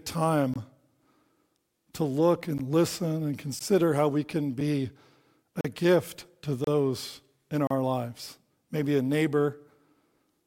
time to look and listen and consider how we can be a gift to those in our lives. Maybe a neighbor,